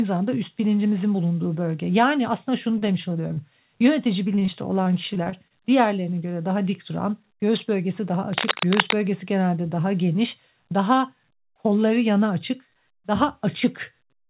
zamanda üst bilincimizin bulunduğu bölge. Yani aslında şunu demiş oluyorum. Yönetici bilinçli olan kişiler diğerlerine göre daha dik duran, Göğüs bölgesi daha açık. Göğüs bölgesi genelde daha geniş. Daha kolları yana açık. Daha açık.